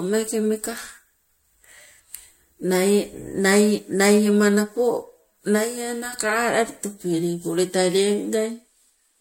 meeke meka nai- nai- naiema napo naiena kalalali tope lepo ule tee leengai,